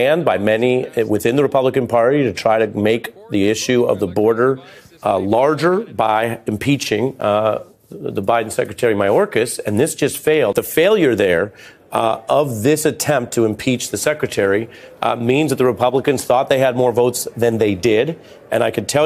by many within the Republican Party to try to make the issue of the border uh, larger by impeaching uh, the Biden Secretary Mayorkas, and this just failed. The failure there uh, of this attempt to impeach the secretary uh, means that the Republicans thought they had more votes than they did. And I could tell